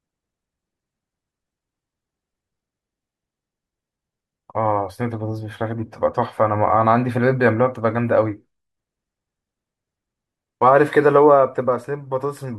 اه صينيه البطاطس بالفراخ دي بتبقى تحفه انا انا عندي في البيت بيعملوها بتبقى جامده قوي وعارف كده اللي هو بتبقى صينيه بطاطس